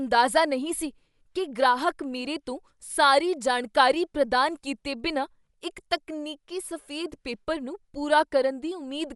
ਅੰਦਾਜ਼ਾ ਨਹੀਂ ਸੀ ਕੀ ਗ੍ਰਾਹਕ ਮੇਰੇ ਤੋਂ ਸਾਰੀ ਜਾਣਕਾਰੀ ਪ੍ਰਦਾਨ ਕੀਤੇ ਬਿਨਾਂ ਇੱਕ ਤਕਨੀਕੀ ਸਫ਼ੇਦ ਪੇਪਰ ਨੂੰ ਪੂਰਾ ਕਰਨ ਦੀ ਉਮੀਦ